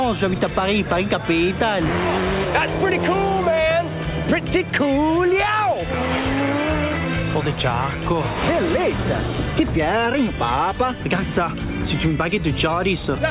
France, j'habite à París Paris capital. That's pretty cool, man. Pretty cool, yo. Oh, de charco. Beleza. Qué fierro, papa. Garza, si tu me baguette de chorizo.